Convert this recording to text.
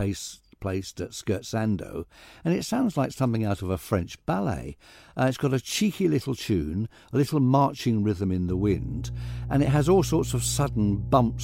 paced placed at Scherzando, and it sounds like something out of a French ballet. Uh, it's got a cheeky little tune, a little marching rhythm in the wind, and it has all sorts of sudden bumps